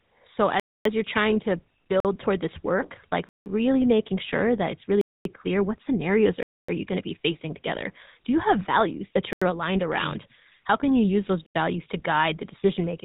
So as you're trying to build toward this work, like really making sure that it's really clear what scenarios are you going to be facing together? Do you have values that you're aligned around? How can you use those values to guide the decision making